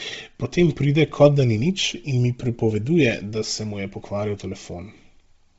Potem pride, kot da ni nič, in mi pripoveduje, da se mu je pokvaril telefon.